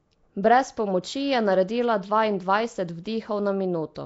Brez pomoči je naredila dvaindvajset vdihov na minuto.